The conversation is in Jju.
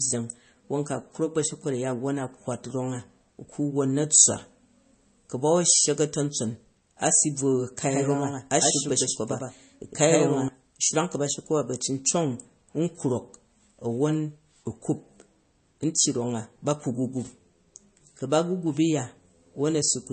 byyang won ka kzok bashekkwot aya u ku wwon na tswa, ku ba wo sshak atamtson a si bru kai rong a, a shruk bashekkwot ba u kai long a, u sinuban ka̱ba̱shekwwot ka ba̱amcong a krok a̱wwon u̱ kup n tyyi rong a ba gagup, ku ba gagup uya wwon a n ku